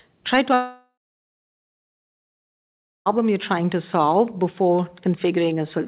try to problem you're trying to solve before configuring a